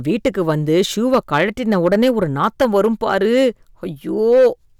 வீட்டுக்கு வந்து ஷூவ கழட்டின உடனே ஒரு நாத்தம் வரும் பாரு, ஐயோ.